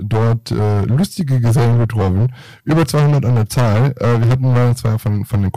dort äh, lustige Gesellen getroffen. Über 200 an der Zahl. Äh, wir hatten Weihnachtsfeier von, von den